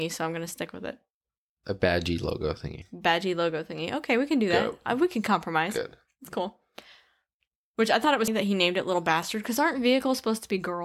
so I'm gonna stick with it. A badgy logo thingy. Badgy logo thingy. Okay, we can do that. We can compromise. Good. It's cool. Which I thought it was that he named it Little Bastard because aren't vehicles supposed to be girls?